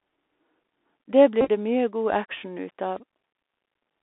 Det blir det mye god action ut av!